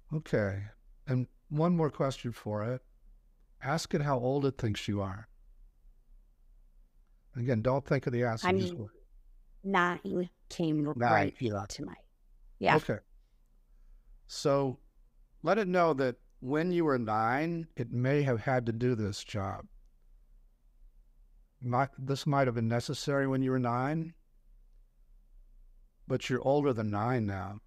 Okay. And one more question for it. Ask it how old it thinks you are. Again, don't think of the answer. I mean, nine came nine. right to my. Yeah. Okay. So let it know that when you were nine, it may have had to do this job. Might, this might have been necessary when you were nine, but you're older than nine now.